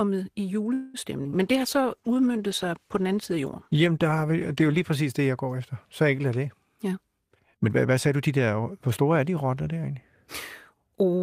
kommet i julestemning, men det har så udmyndtet sig på den anden side af jorden. Jamen, der har vi, det er jo lige præcis det, jeg går efter. Så enkelt er det. Ja. Men hvad, hvad sagde du, de der, hvor store er de rotter der egentlig?